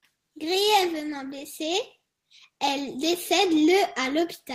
Grièvement blessée, elle décède le à l'hôpital.